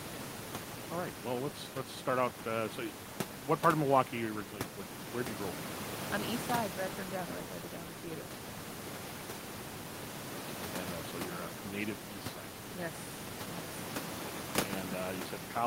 All right. Well, let's let's start out. Uh, so, what part of Milwaukee you originally? What, where'd you grow up? On the east side, Bradford and Downer, right by the Downer Theater. Wonderful. Oh. And uh, so you're a native East Sider. Yes. Yes. Okay. And uh, you said the college